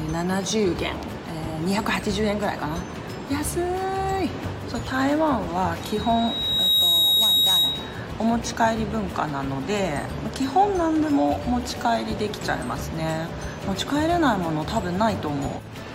70元、え280円ぐらいかな安いそう台湾は基本、えっと、ワイダイお持ち帰り文化なので基本何でも持ち帰りできちゃいますね持ち帰れないもの多分ないと思う